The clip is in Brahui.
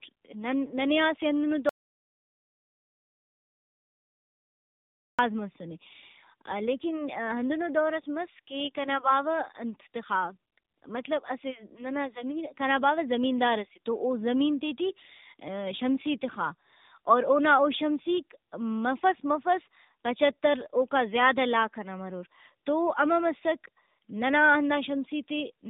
نن ننے آ اسہ ہندنو دور بھاز مسنے لیکن ہندنو دور ئس مس کہ کنا باوہ انت تخا مطلب اسہ ننا زمین کنا زمیندارسے تو او زمین تے ٹی شمسی تخااور اونا اوشمسیک مفس مفس پچھتر اوکا زیادہ لاکھ ئنا مرور۔ تو ہمہ مسک ننا ہندا شمسی تے